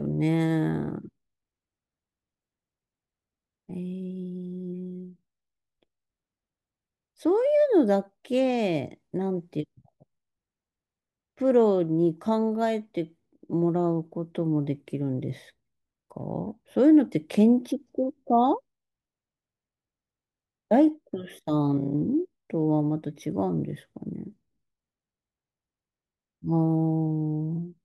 よね。えーそういうのだけ、なんてプロに考えてもらうこともできるんですかそういうのって建築家大工さんとはまた違うんですかねああー、